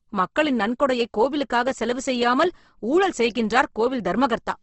மக்களின் நன்கொடையை கோவிலுக்காக செலவு செய்யாமல் ஊழல் செய்கின்றார் கோவில் தர்மகர்த்தா.